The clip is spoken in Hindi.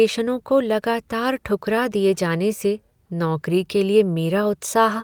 एप्लीकेशनों को लगातार ठुकरा दिये जाने से नौकरी के लिए मेरा उत्साह